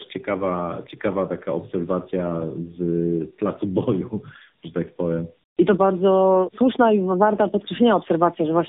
ciekawa, ciekawa taka obserwacja z placu boju, że tak powiem. I to bardzo słuszna i warta podkreślenia obserwacja, że